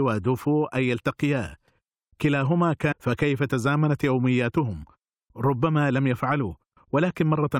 ودوفو ان يلتقيا كلاهما كان فكيف تزامنت يومياتهم ربما لم يفعلوا ولكن مره